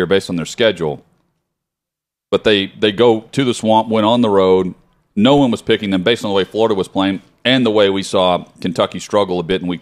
based on their schedule. But they, they go to the swamp, went on the road, no one was picking them based on the way Florida was playing and the way we saw Kentucky struggle a bit in week